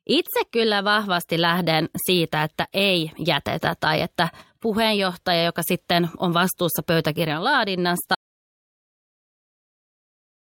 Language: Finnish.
itse kyllä vahvasti lähden siitä, että ei jätetä tai että puheenjohtaja, joka sitten on vastuussa pöytäkirjan laadinnasta, jätetä